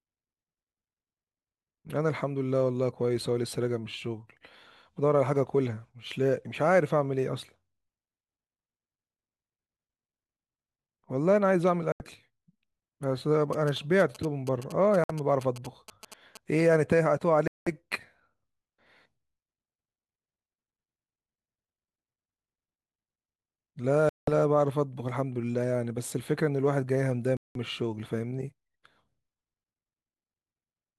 انا الحمد لله والله كويس اهو لسه راجع من الشغل بدور على حاجه اكلها مش لاقي مش عارف اعمل ايه اصلا والله انا عايز اعمل اكل بس انا شبعت اطلبه من بره اه يا عم بعرف اطبخ ايه يعني تايه هتوه عليك لا لا بعرف اطبخ الحمد لله يعني بس الفكره ان الواحد جاي همدان من الشغل فاهمني